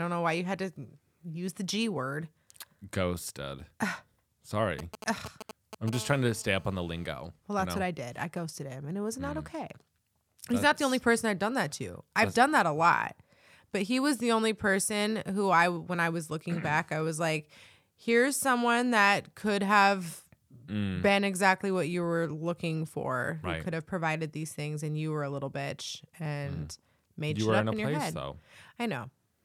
don't know why you had to use the G word. Ghosted. Sorry. Ugh. I'm just trying to stay up on the lingo. Well, that's you know? what I did. I ghosted him, and it was not mm. okay. He's that's, not the only person I've done that to. I've done that a lot, but he was the only person who I, when I was looking back, I was like, "Here's someone that could have mm. been exactly what you were looking for. Right. Who could have provided these things, and you were a little bitch and mm. made you shit were up in, a in place, your head." Though I know.